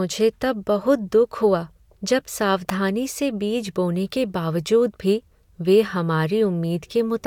मुझे तब बहुत दुख हुआ जब सावधानी से बीज बोने के बावजूद भी वे हमारी उम्मीद के